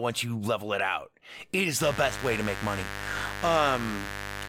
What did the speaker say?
once you level it out. It is the best way to make money. Um,